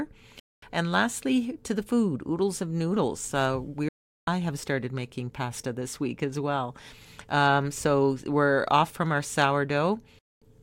And lastly, to the food, oodles of noodles. Uh, weirdly, I have started making pasta this week as well. Um, so we're off from our sourdough.